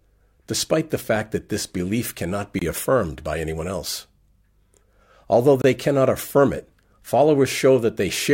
despite the fact that this belief cannot be affirmed by anyone else. Although they cannot affirm it, followers show that they share